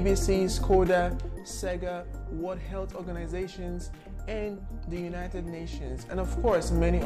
BBC, Skoda, Sega, World Health Organizations, and the United Nations, and of course many